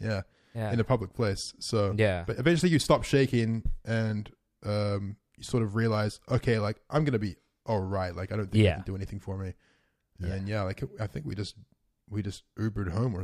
Yeah. yeah, in a public place. So yeah, but eventually you stop shaking and um, you sort of realize, okay, like I'm gonna be all right. Like I don't think yeah. can do anything for me. And yeah. Then, yeah, like I think we just we just Ubered home or